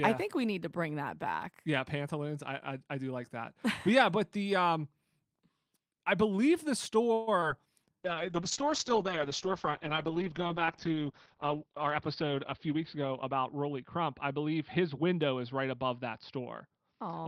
Yeah. I think we need to bring that back. Yeah, pantaloons. I, I, I do like that. But yeah, but the um I believe the store. Uh, the store's still there, the storefront, and I believe going back to uh, our episode a few weeks ago about Rolly Crump, I believe his window is right above that store Aww.